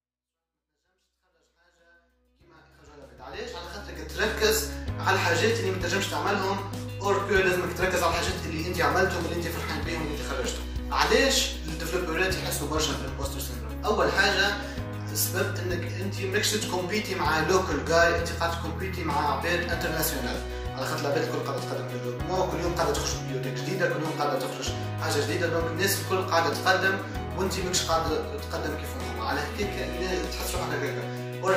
تحس روحك ما تنجمش تخرج حاجه كيما يخرجوها العباد علاش على خاطرك تركز على الحاجات اللي ما تنجمش تعملهم اورك لازمك تركز على الحاجات اللي انت عملتهم اللي انت فرحان بيهم اللي انت خرجتهم علاش الديفلوبرات يحسوا برشا بالامبوستر سيندروم اول حاجه السبب انك انت ماكش تكومبيتي مع لوكال جاي انت قاعد تكومبيتي مع عباد انترناسيونال على خاطر العباد الكل قاعده تقدم ديفلوبمون كل يوم قاعده تخرج بيوتك جديده كل يوم قاعده تخرج حاجه جديده دونك الناس الكل قاعده تقدم وانت ماكش قاعده تقدم كيف على هكاك تحس روحك هكاك ولا